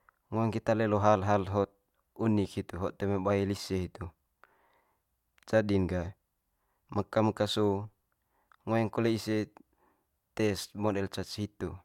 ngoeng keta lelo hal hal hot unik hitu hot toe ma bae lise hitu. Jadi'n ga meka meka so ngoeng kole ise tes model caci hitu.